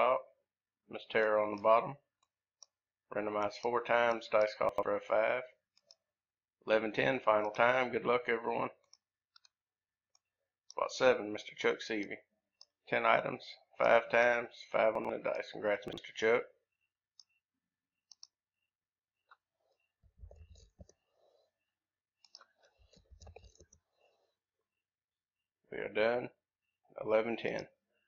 top. Miss Tara on the bottom. Randomized four times. Dice call for a 5. 11, 10, final time. Good luck, everyone. Spot 7, Mr. Chuck Seavey. 10 items, 5 times, 5 on the dice. Congrats, Mr. Chuck. We are done. 1110.